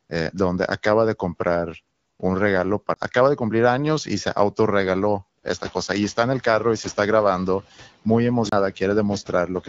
eh, donde acaba de comprar un regalo para Acaba de cumplir años y se autorregaló esta cosa y está en el carro y se está grabando muy emocionada, quiere demostrar lo que